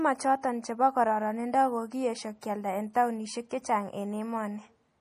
chemochoton chebo kororonindo kokikeyesho kialda eng townishek chechang eng emoni